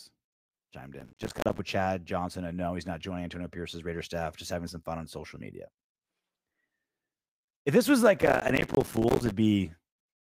chimed in. Just caught up with Chad Johnson. And no, he's not joining Antonio Pierce's Raider staff, just having some fun on social media. If this was like a, an April Fool's, it'd be